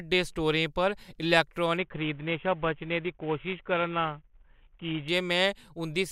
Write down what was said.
बड्डे स्टोरें पर इलैक्ट्रॉनिक्स खरीदने शा बचने दी कोशश करना आं की जे में उंʼदी